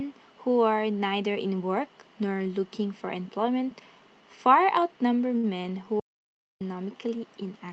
who are neither in the work nor looking for employment far outnumber men who economically inactive